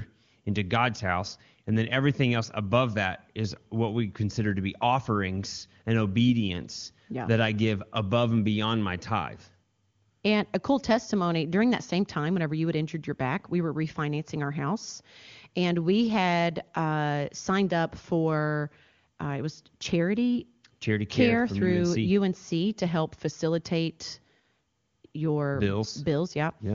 into God's house, and then everything else above that is what we consider to be offerings and obedience yeah. that I give above and beyond my tithe. And a cool testimony during that same time, whenever you had injured your back, we were refinancing our house and we had uh, signed up for uh, it was charity charity care, care through UNC. UNC. to help facilitate your bills. Bills, yeah. Yeah.